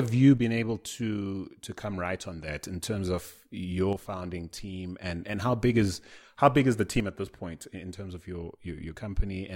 have you been able to to come right on that in terms of your founding team, and and how big is how big is the team at this point in terms of your your, your company,